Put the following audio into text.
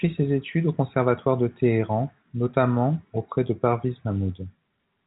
ses études au conservatoire de Téhéran, notamment auprès de Parviz Mahmoud.